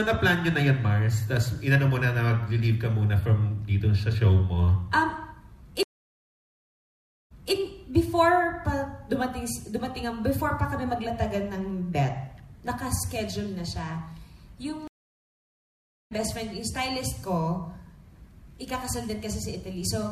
na-plan nyo na yan, Mars. Tapos inano mo na na mag-leave ka muna from dito sa show mo. Um, in, before pa dumating, dumating ang, before pa kami maglatagan ng bet, naka-schedule na siya. Yung best friend, yung stylist ko, ikakasal din kasi si Italy. So,